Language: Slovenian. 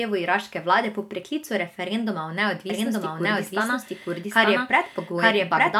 iraške vlade po preklicu referenduma o neodvisnosti Kurdistana, kar je predpogoj